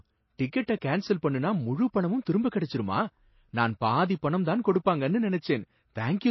டிக்கெட்ட cancel பண்ணுனா முழு பணமும் திரும்ப கிடைச்சிருமா! நான் பாதி பணம் தான் கொடுப்பாங்கனு நினைச்சேன். தேங்க்